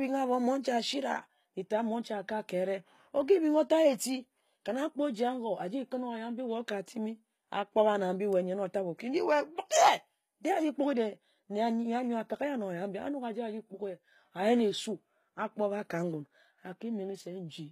bing abo, monche asira nji-tat monche akai ka ehre oki yim nann ota yeh eti. Kǝn a kpor i agoe aji kǝn oya mbi we okatimi a kpor ba na mbi, we nyen otabe oki. De-e we, bighe aji kpoghe nne yor akagihe oya ambi a yen asu. Akpor ba ka ngun, a ki menghe se